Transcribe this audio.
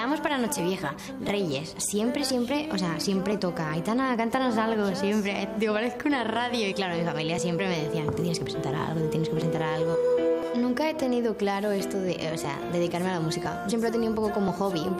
quedábamos para Nochevieja, Reyes, siempre, siempre, o sea, siempre toca. Aitana, cántanos algo, siempre. Digo, parezco una radio. Y claro, mi familia siempre me decía, te tienes que presentar algo, te tienes que presentar algo he tenido claro esto de, o sea, dedicarme a la música. Siempre he tenido un poco como hobby, un